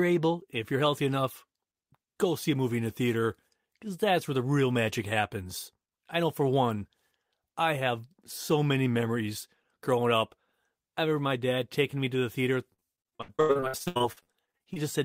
able, if you're healthy enough, go see a movie in a theater because that's where the real magic happens. I know for one, I have so many memories growing up. I remember my dad taking me to the theater, my brother and myself. He just said,